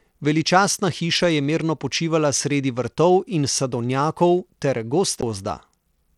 Veličastna hiša je mirno počivala sredi vrtov in sadovnjakov ter gostega gozda.